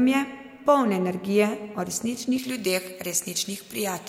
je, poln energije, o resničnih ljudeh, resničnih prijateljih.